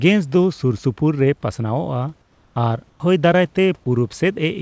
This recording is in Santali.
ᱜᱮᱥ ᱫᱚ ᱥᱩᱨ ᱥᱩᱯᱩᱨ ᱨᱮ ᱯᱟᱥᱱᱟᱣᱚᱜᱼᱟ ᱟᱨ ᱦᱚᱭ ᱫᱟᱨᱟᱭ ᱛᱮ ᱯᱩᱨᱩᱵᱽ ᱥᱮᱫᱼᱮ